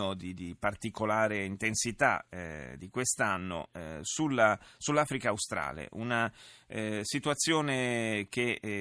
di, di, particolare intensità di quest'anno sulla, sull'Africa australe, una situazione che